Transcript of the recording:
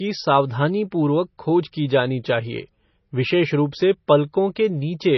की सावधानीपूर्वक खोज की जानी चाहिए, विशेष रूप से पलकों के नीचे